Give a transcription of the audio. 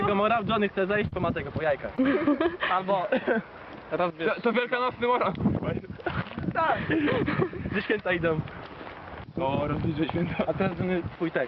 tego no. mora, Johnny chce zejść, to ma tego po jajkach. Albo... wiesz. To, to wielkanocny mora. tak. Gdzie święta idą. O, rozliczę święta. A teraz Johnny, twój tekst.